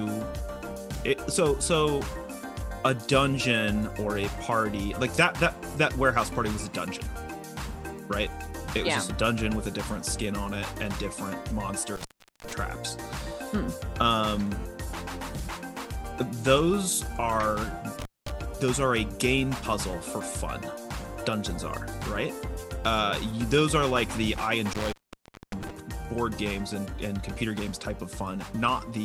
it, so so a dungeon or a party, like that that that warehouse party was a dungeon. Right? It was yeah. just a dungeon with a different skin on it and different monsters traps. Hmm. Um those are those are a game puzzle for fun. Dungeons are right. Uh, you, those are like the I enjoy board games and, and computer games type of fun, not the